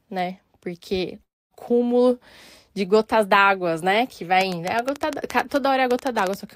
né? Porque acúmulo de gotas d'água, né? Que vai indo. É a gota, toda hora é a gota d'água, só que uma